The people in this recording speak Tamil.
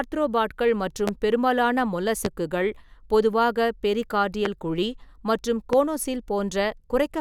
ஆர்த்ரோபாட்கள் மற்றும் பெரும்பாலான மொல்லஸ்க்குகள் பொதுவாக பெரிகார்டியல் குழி மற்றும் கோனோஸீல் போன்ற